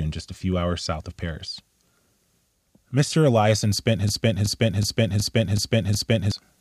just a few hours south of Paris. Mr. Eliason spent his